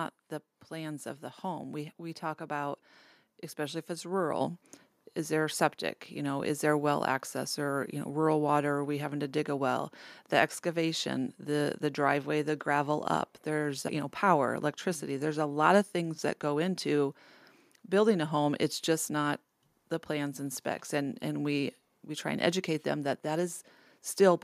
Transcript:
not the plans of the home. We we talk about, especially if it's rural, is there septic you know is there well access or you know rural water are we having to dig a well the excavation the the driveway the gravel up there's you know power electricity there's a lot of things that go into building a home it's just not the plans and specs and and we we try and educate them that that is still